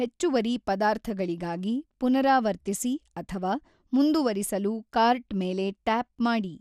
ಹೆಚ್ಚುವರಿ ಪದಾರ್ಥಗಳಿಗಾಗಿ ಪುನರಾವರ್ತಿಸಿ ಅಥವಾ ಮುಂದುವರಿಸಲು ಕಾರ್ಟ್ ಮೇಲೆ ಟ್ಯಾಪ್ ಮಾಡಿ.